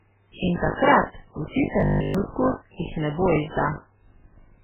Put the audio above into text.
In takrat, v tistem trenutku, jih nebo izda.